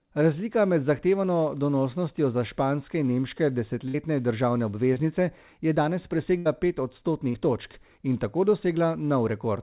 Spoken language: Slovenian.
Razlika med zahtevano donosnostjo za španske in nemške desetletne državne obveznice je danes presegla pet odstotnih točk in tako dosegla nov rekord.